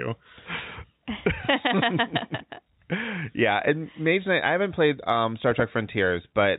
you. yeah, and Mage Knight. I haven't played um, Star Trek Frontiers, but